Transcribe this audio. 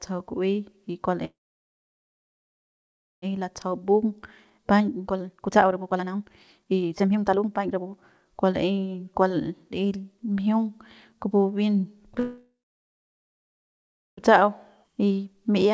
latsajau ku'uey y kua la'ey latsajau mbung paiñ kutsa'au rapu kua lanaung y se mjiung talung paiñ rapu kua la'ey kua la'ey mjiung kupu bien kutsa'au y mi'ia